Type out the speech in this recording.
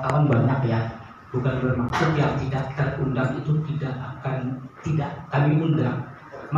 wartawan banyak ya bukan bermaksud yang tidak terundang itu tidak akan tidak kami undang